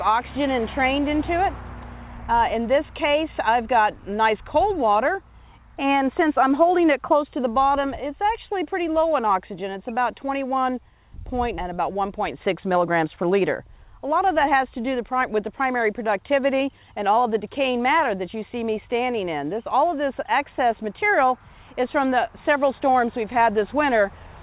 oxygen entrained into it. Uh, in this case, I've got nice cold water and since I'm holding it close to the bottom, it's actually pretty low in oxygen. It's about 21.0% and about 1.6 milligrams per liter. A lot of that has to do with the primary productivity and all of the decaying matter that you see me standing in. This, all of this excess material is from the several storms we've had this winter,